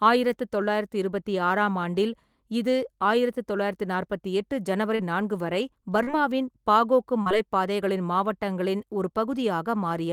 ஆயிரத்து தொள்ளாயிரத்தி இருபத்தி ஆறாம் ஆண்டில், இது ஆயிரத்து தொள்ளாயிரத்தி நாற்பத்தி எட்டு ஜனவரி நான்கு வரை பர்மாவின் பாகோக்கு மலைப் பாதைகளின் மாவட்டங்களின் ஒரு பகுதியாக மாறியது.